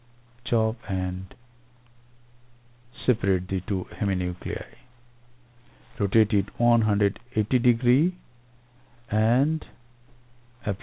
chop and separate the two heminuclei rotate it 180 degree and